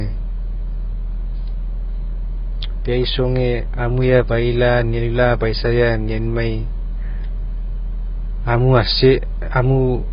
apeaisoge amuefai lau lania lau lafaisa isa eania, animai amu amu